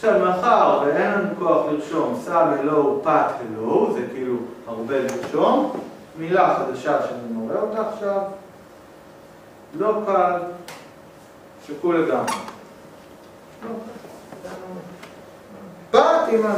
עכשיו, מאחר ואין לנו כוח לרשום סם לא פת לא, זה כאילו הרבה לרשום, מילה חדשה שאני מורה אותה עכשיו, לא קל, שקול לגמרי. פת עם